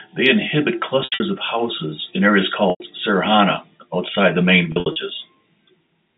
They inhabit clusters of houses in areas called saharana outside the main villages.